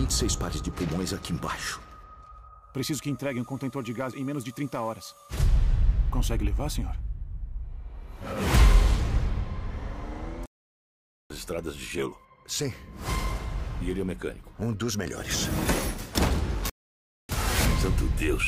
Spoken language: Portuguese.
26 pares de pulmões aqui embaixo. Preciso que entreguem um contentor de gás em menos de 30 horas. Consegue levar, senhor? estradas de gelo. Sim. E ele é um mecânico. Um dos melhores. Santo Deus.